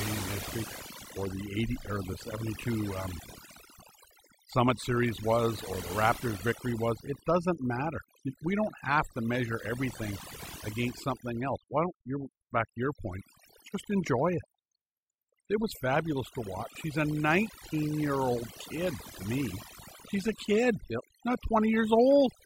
Canadian history, or the eighty or the seventy-two um, Summit Series was, or the Raptors' victory was. It doesn't matter. You, we don't have to measure everything against something else. Why don't you back to your point? Just enjoy it. It was fabulous to watch. She's a 19-year-old kid to me. She's a kid. Yep. She's not 20 years old.